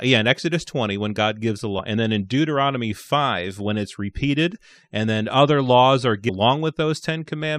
in Exodus 20, when God gives the law, and then in Deuteronomy 5, when it's repeated, and then other laws are given along with those 10 commandments,